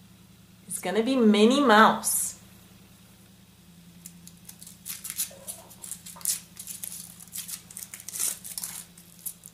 is going to be Minnie Mouse.